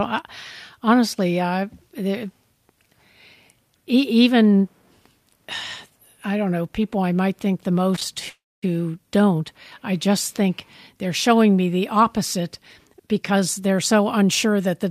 I, honestly, I even I don't know people I might think the most who don't. I just think they're showing me the opposite because they're so unsure that the